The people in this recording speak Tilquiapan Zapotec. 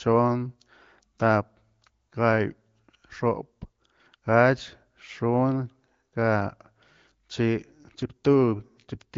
chon, tap, gay, xop, gach, xon, gaa, chiꞌ, chibtub,